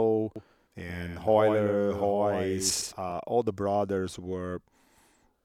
and Royler, Royce, uh, all the brothers were